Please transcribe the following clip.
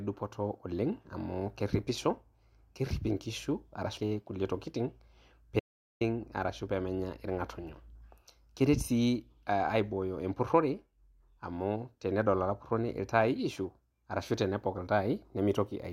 dupoto oleng amu kerripisho. Kerrip inkishu arashu ake kulie tokitin pee mejing arashu pee menya irng`atunyo. Keret sii aibooyo empurrore amu tenedol olapurroni iltaayi ishu arashu tenepok iltaaayi nemeitoki